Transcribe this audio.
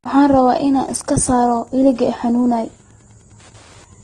Waxan rawaa inan iskasaro iiliki ixanunay.